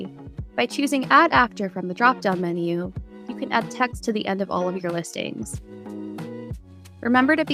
by choosing Add After from the drop-down menu, you can add text to the end of all of your listings. Remember to